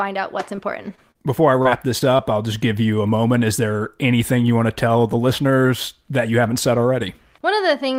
find out what's important. Before I wrap this up, I'll just give you a moment. Is there anything you want to tell the listeners that you haven't said already? One of the things,